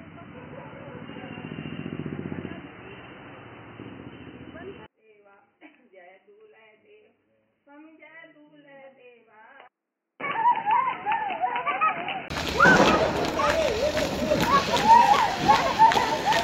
देवा स्वामी जय दूल देवा